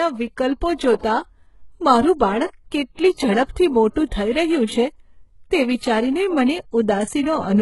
વિકલ્પો જોતા મારું બાળક કેટલી ઝડપથી મોટું થઈ રહ્યું છે, તે વિચારીને મને ઉદાસીનો